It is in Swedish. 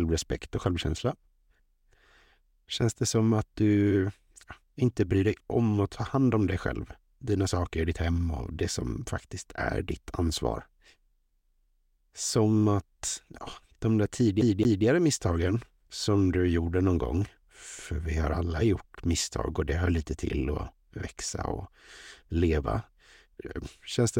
självrespekt och självkänsla. Känns det som att du inte bryr dig om att ta hand om dig själv, dina saker i ditt hem och det som faktiskt är ditt ansvar? Som att ja, de där tidigare misstagen som du gjorde någon gång, för vi har alla gjort misstag och det hör lite till att växa och leva Känns det